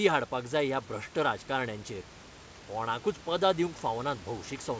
हाडपाक जाय ह्या भ्रश्ट राजकारण्यांचेर, कोणाकूच पदां दिवंक फावनात भौशीक